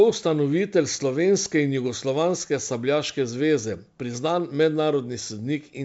soustanovitelj slovenske in jugoslovanske sabljaške zveze, priznan mednarodni sodnik in